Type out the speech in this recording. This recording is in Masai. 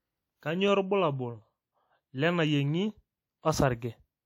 kanyio irbulabul le enaiyengi osarge